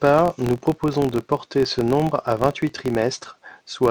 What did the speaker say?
part, nous proposons de porter ce nombre à vingt-huit trimestres, soit